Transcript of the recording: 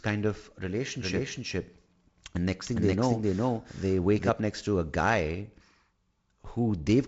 kind of relationship. And next thing they know, they wake up next to a guy who they've